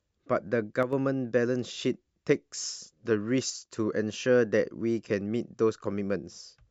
but the government balance sheet takes the risk to ensure that we can meet those commitments